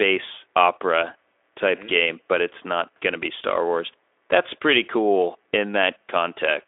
space opera type mm-hmm. game, but it's not going to be Star Wars. That's pretty cool in that context.